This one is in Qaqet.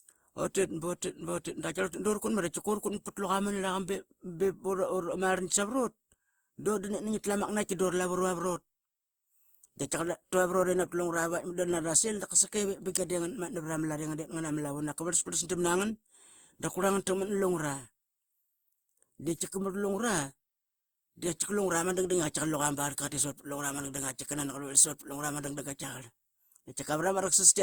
Utit butit butit butit da qatkiaqarl utit dura kutmat pat luqa ma nirlaqa be be ma rlangi savarut dutdan itnani a ma qnaitki dura lavu ruavrut. Da qatkiaqarl tuarvut inavat lunga paimat da sil da kaseke vep bingia da ngnatmatna pra ma lat i ngadet ngadet ngna ma lavu. Da naqa vrlas prlasdam na ngat. Da qurla ngana taqmat na lungra. Di tkiqa murl lumgra di tkiqa lungra ma dangdang i luqa ma barlqa qa titsut pat lungra ma dangdang tkiaqa nani qa ruirl sat pat lungra ma dangdang qatkiaqarl. Qatkiqa vara ma raqsasqi